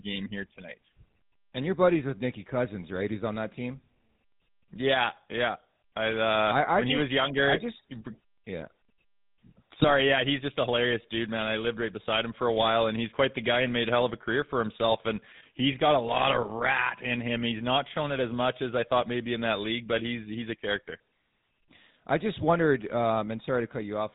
game here tonight. And your buddies with Nikki Cousins, right? Who's on that team? Yeah, yeah. I, uh, I, I when just, he was younger, I just yeah. Sorry, yeah, he's just a hilarious dude, man. I lived right beside him for a while, and he's quite the guy and made hell of a career for himself. And he's got a lot of rat in him. He's not shown it as much as I thought maybe in that league, but he's he's a character. I just wondered, um, and sorry to cut you off.